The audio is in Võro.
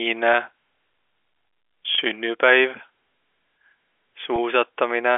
sünnüpäiv, suusataminõ,